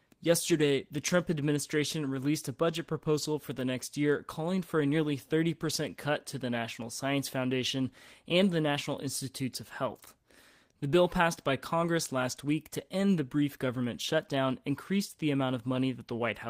Yesterday, the Trump administration released a budget proposal for the next year calling for a nearly 30% cut to the National Science Foundation and the National Institutes of Health. The bill passed by Congress last week to end the brief government shutdown increased the amount of money that the White